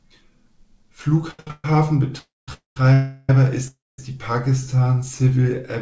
Flughafenbetreiber ist die Pakistan Civil